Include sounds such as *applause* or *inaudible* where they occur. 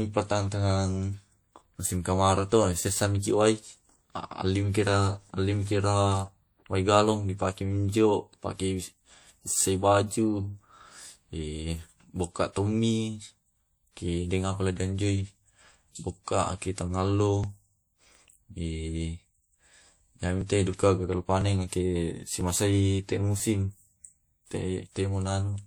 pa tangtangan musim kemarau to nasessa niki wae. Allimki ra allimaki ra wae galong dipake min jo paki bissai baju, *hesitation* bokka tommi, *hesitation* *unintelligible* bokkai tongallo *hesitation* ente duka gagal panen *hesitation* simasai te musim te monan